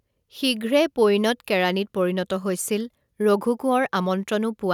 শীঘ্ৰে পৈণত কেৰাণীত পৰিণত হৈছিল ৰঘু কোঁৱৰ আমন্ত্ৰণো